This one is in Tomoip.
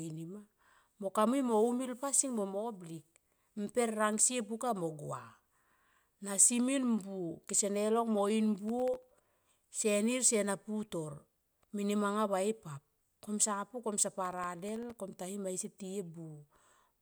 ini ma. Mo ka mui mo umil pasing moblik miper rang sie buka o gua. Na simin mbuo sene long mo in buo senir sena putor mene manga va e pap kom sa pu kom sa radel va e pap mo him ai sier ti e buo se